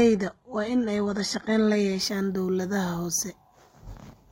waa in ay wada shaqayn la yeeshaan dawladaha hoose.